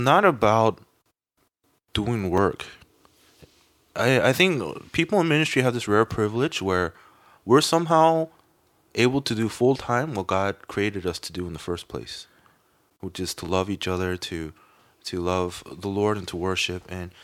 not about doing work. I, I think people in ministry have this rare privilege where we're somehow able to do full time what God created us to do in the first place, which is to love each other, to to love the Lord and to worship. And